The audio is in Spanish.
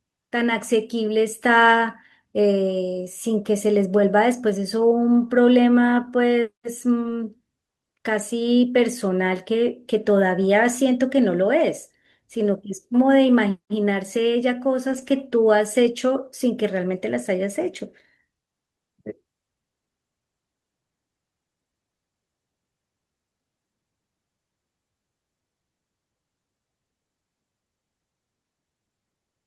tan asequible está eh, sin que se les vuelva después eso un problema pues mm, casi personal que, que todavía siento que no lo es, sino que es como de imaginarse ella cosas que tú has hecho sin que realmente las hayas hecho.